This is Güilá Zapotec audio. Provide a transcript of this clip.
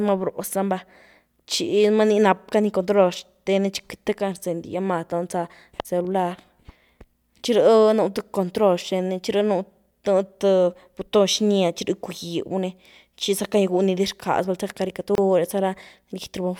numa brózany va, txi numa ny nap cany control xteny, txi queity gacan gyzeny llamad lony za celular, txi ry nu’ th control xteny, txi ry nu’ th buton xnya, txi y gycugiwny, txi zacan gigwyw nidiz rcazu, val za caricaturë, za ra rgyt raba